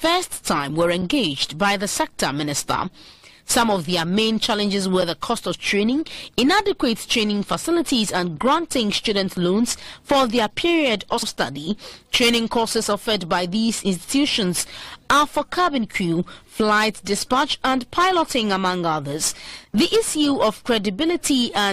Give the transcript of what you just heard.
first time were engaged by the sector minister. Some of their main challenges were the cost of training, inadequate training facilities and granting student loans for their period of study. Training courses offered by these institutions are for cabin crew, flight dispatch and piloting among others. The issue of credibility and